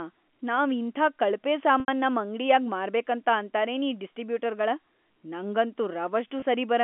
ನಾವ್‌ ಇಂಥಾ ಕಳಪೆ ಸಾಮಾನ್‌ ನಮ್‌ ಅಂಗ್ಡ್‌ಯಾಗ್ ಮಾರ್ಬೇಕಂತ ಅಂತಾರೇನ್ ಈ ಡಿಸ್ಟ್ರೀಬ್ಯೂಟರ್ಗಳ..‌ ನಂಗಂತೂ ರವಷ್ಟೂ ಸರಿಬರಂಗಿಲ್ಲಿದು.